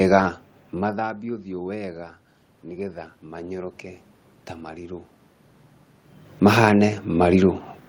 wega, mathambie ũthiũ wega, nĩ getha manyoroke ta marirũ, mahane marirũ